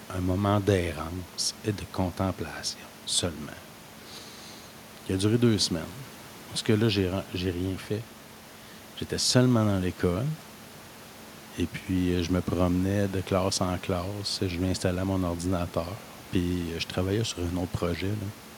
un, moment d'errance et de contemplation seulement Il a duré deux semaines. Parce que là, j'ai rien fait. J'étais seulement dans l'école. Et puis, je me promenais de classe en classe. Je m'installais à mon ordinateur. Puis euh, je travaillais sur un autre projet, là,